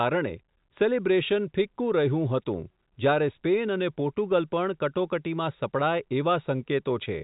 કારણે, સેલિબ્રેશન ફિક્કુ રહ્યું હતું, જ્યારે સ્પેન અને પોર્ટુગલ પણ કટોકટીમાં સપડાય એવા સંકેતો છે.